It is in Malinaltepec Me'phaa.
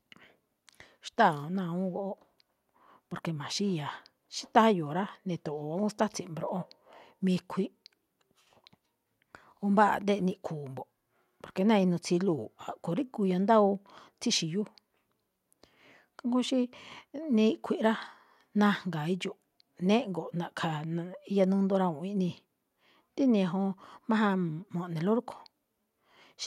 Xtáa̱ ná awúun goꞌóꞌ, porque ma̱xíya̱a̱. Xí táyo̱o̱ rá, ni̱to̱ꞌo̱o̱ awúun xtátsi̱nꞌ mbroꞌon, mi̱khui̱ꞌ. O mbáa a̱ꞌdéꞌ niꞌkhu̱u̱ mbo̱ꞌ, porque ná inuu tsiluu̱ a̱ꞌkho̱ rígu iyandáwóo tsí xi̱yú. Kajngó xí niꞌkhui̱ꞌ rá, najnga̱a̱ idxu̱ꞌ, néꞌngo̱ꞌ na̱ꞌkha̱ iya nundu rawunꞌ iꞌnii̱. Díni ñajuun májáan mo̱ꞌnelóꞌ rúꞌkho̱, xí